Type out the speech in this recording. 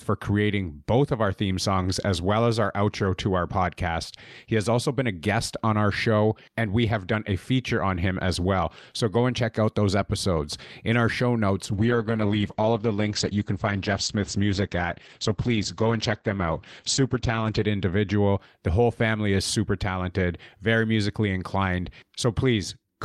for creating both of our theme songs as well as our outro to our podcast. He has also been a guest on our show, and we have done a feature on him as well. So go and check out those episodes. In our show notes, we are going to leave all of the links that you can find Jeff Smith's music at. So please go and check them out. Super talented individual. The whole family is super talented, very musically inclined. So please